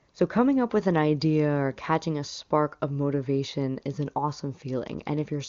So, coming up with an idea or catching a spark of motivation is an awesome feeling. And if you're